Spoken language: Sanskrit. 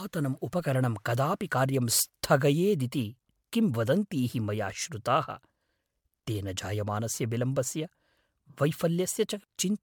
पुरातनम् उपकरणं कदापि कार्यं स्थगयेदिति किंवदन्तीः मया श्रुताः। तेन जायमानस्य विलम्बस्य, वैफल्यस्य च